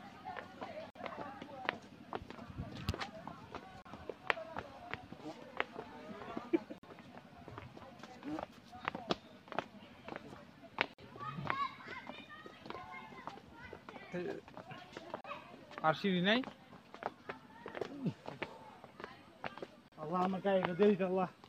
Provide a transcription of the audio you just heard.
zie je die Allah, maar kijk, dat deed Allah.